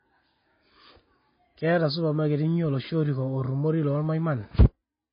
keeta supermarket inyi oloshi orika orumori olmaiman